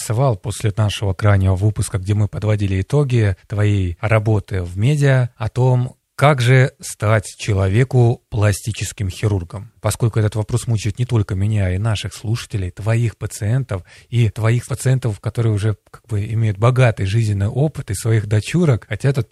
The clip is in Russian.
после нашего крайнего выпуска, где мы подводили итоги твоей работы в медиа о том, как же стать человеку пластическим хирургом? Поскольку этот вопрос мучает не только меня а и наших слушателей, твоих пациентов и твоих пациентов, которые уже как бы имеют богатый жизненный опыт и своих дочурок, хотят